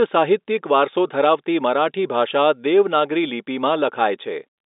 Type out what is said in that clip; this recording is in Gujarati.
સાહિત્યિક વારસો ધરાવતી મરાઠી ભાષા દેવનાગરી લિપિમાં લખાય છે.